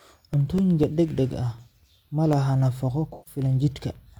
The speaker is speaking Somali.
Cuntooyinka degdega ahi ma laha nafaqo filan jidhka.